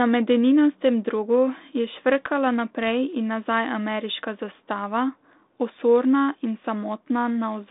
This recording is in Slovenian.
Na medeninastem drogu je švrkala naprej in nazaj ameriška zastava, osorna in samotna na